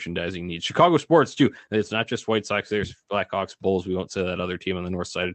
merchandising needs. Chicago sports, too. It's not just White Sox, there's Blackhawks, Bulls. We won't say that other team on the north side of